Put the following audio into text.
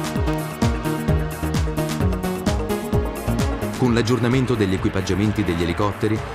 Con l'aggiornamento degli equipaggiamenti degli elicotteri,